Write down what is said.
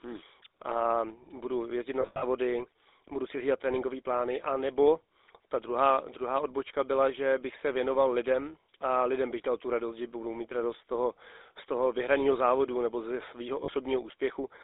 hmm. a budu jezdit na závody, budu si hlídat tréninkové plány, a nebo ta druhá, druhá odbočka byla, že bych se věnoval lidem a lidem bych dal tu radost, že budou mít radost z toho, z toho vyhraného závodu nebo ze svého osobního úspěchu.